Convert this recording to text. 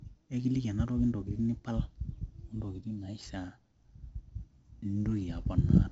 naa kiliki ena toki intokitin nipal o ntokitin naishaa nintoki apona